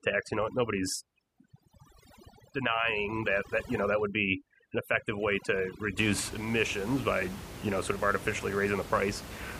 tax. You know, nobody's denying that that you know that would be an effective way to reduce emissions by you know sort of artificially raising the price,